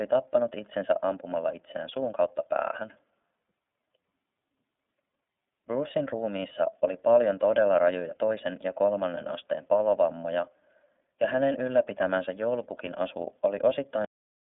tappanut itsensä ampumalla itseään suun kautta päähän. Brucein ruumiissa oli paljon todella rajuja toisen ja kolmannen asteen palovammoja, ja hänen ylläpitämänsä joulupukin asu oli osittain